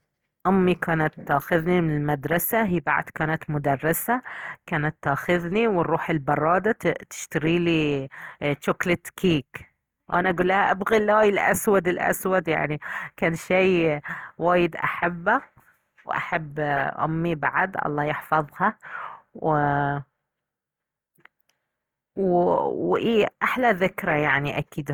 امي كانت تاخذني من المدرسة هي بعد كانت مدرسة كانت تاخذني ونروح البرادة تشتريلي جوكلت كيك انا اقولها ابغي هاي الأسود الأسود يعني كان شي وايد احبه واحب امي بعد الله يحفظها و وو اي احلى ذكرى يعني اكيد